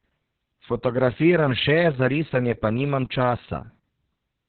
Fotografiram še, za risanje pa nimam časa.